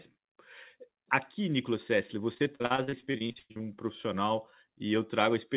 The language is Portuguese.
Aqui, Nicolas Sessler, você traz a experiência de um profissional e eu trago a